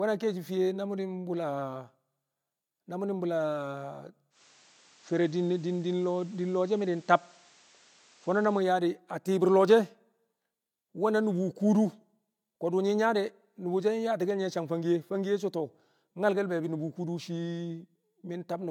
we̱ na ke̱e̱shi̱ fiye na mu̱ di̱ bul a na mu̱ di̱ bul a fere diine din din lo̱o̱ din lo̱o̱ she̱ mi̱ di̱ tab fo̱no̱ na mu̱ yaa di̱ a ti̱i̱bi̱r lo̱o̱ she̱ we̱ na nu̱bu̱ kuudu ko̱du̱ nyi̱ yaa de̱ ni̱bi̱ she̱ nyaati̱kel le̱ nye̱ a sang fangkiye fangkiye so̱ to̱o̱ nyalke̱l be̱e̱bɪ nu̱bu̱ kuudu shii mi̱ tab